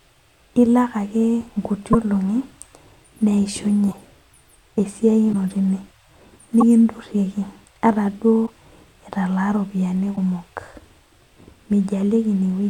ilak ake nkuti olong'i neishunye esiai ino tine nikindurrieki ata duo italaa iropiani kumok meijalieki inewueji